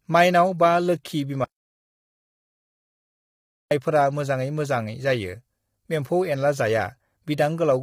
"माइनाव बा लोक्षी बिमानो माइफोरा मोजाङै मोजाङै जायो, एम्फौ-एनला जाया, बिदां